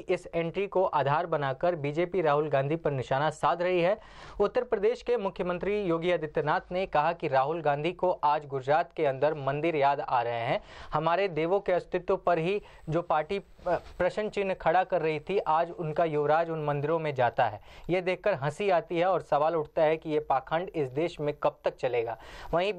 इस एंट्री को आधार बनाकर बीजेपी राहुल गांधी पर निशाना साध रही है उत्तर प्रदेश के मुख्यमंत्री योगी आदित्यनाथ ने कहा कि राहुल गांधी को आज गुजरात के अंदर मंदिर याद आ रहे हैं हमारे देवों के अस्तित्व पर ही जो पार्टी प्रश्न चिन्ह खड़ा कर रही थी आज उनका युवराज युवराज उन मंदिरों में जाता है ये देखकर हंसी आती है और सवाल उठता है कि ये पाखंड इस देश में कब तक चलेगा वहीं